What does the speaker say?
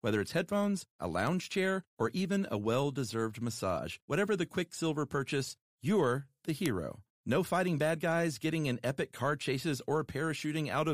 Whether it's headphones, a lounge chair, or even a well-deserved massage, whatever the Quicksilver purchase, you're the hero. No fighting bad guys, getting in epic car chases, or parachuting out of